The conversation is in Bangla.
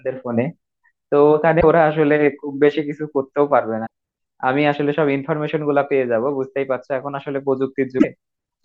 ফোনে তো ওখানে ওরা আসলে খুব বেশি কিছু করতেও পারবে আমি আসলে সব ইনফরমেশন গুলা পেয়ে যাব বুঝতেই পারছো এখন আসলে প্রযুক্তির তো